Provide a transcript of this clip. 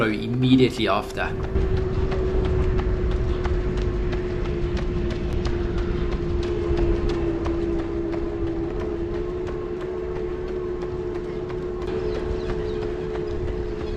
immediately after.